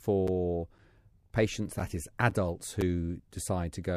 for patients, that is, adults who decide to